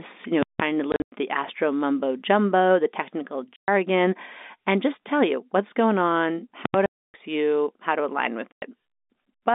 you know, trying to limit the astro mumbo jumbo, the technical jargon, and just tell you what's going on, how it affects you, how to align with it.